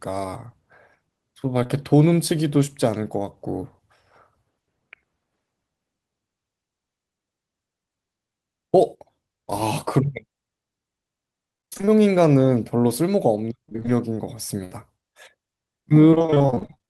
없으니까 또 막 이렇게 돈 훔치기도 쉽지 않을 것 같고. 어? 아, 그러네. 투명인간은 별로 쓸모가 없는 능력인 것 같습니다. 그러면